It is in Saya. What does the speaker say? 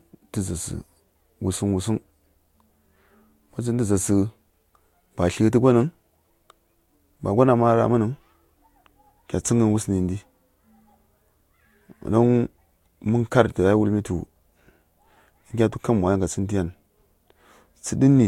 tə zarsə wusuŋ-wusuŋ mə tsən tə zarsə ba a tli ghə tə gonəŋ ba gon a maragə ra mənəŋ kya tsənghən wusnyi ghəndi don mən ka:r tə ta ya wulmi tu kamwa yan ka tsən tə yan tsəɗəni